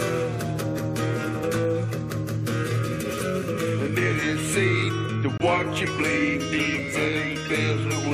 the watch you bleed, deeds and